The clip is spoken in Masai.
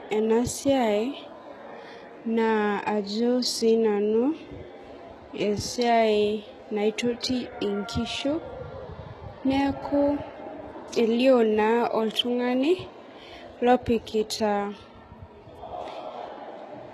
enasiai, naa ajo sinanu esiai naitoti inkishu, neeku elio naa oltung'ani, lopikita